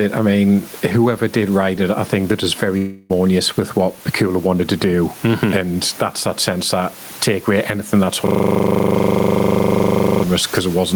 it. I mean, whoever did write it, I think that is very harmonious with what Pakula wanted to do. Mm-hmm. And that's that sense that take away anything that's glamorous because it wasn't.